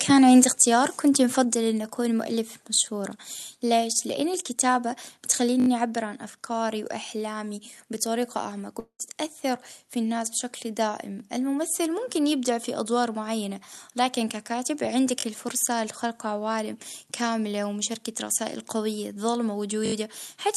نفضل أن نكون مؤلف مشهور، اه لأن ال-الكلمة